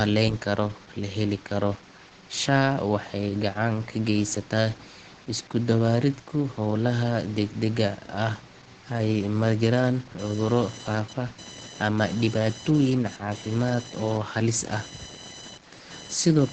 halleyn karo la heli karo. SHA waxay gacan ka geysataa isku dubbaridka howlaha degdegga ah marka ay jiraan cudurro faafa ama dhibaatooyin caafimaad oo halis ah. Sidoo